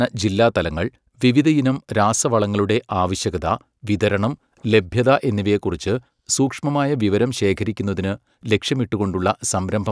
ജില്ലാതലങ്ങൾ വിവിധ ഇനം രാസവളങ്ങളുടെ ആവശ്യകത, വിതരണം, ലഭ്യത എന്നിവയെകുറിച്ച് സൂക്ഷ്മമായ വിവരം ശേഖരിക്കുന്നതിന് ലക്ഷ്യമിട്ടുകൊണ്ടുള്ള സംരംഭമാണിത്.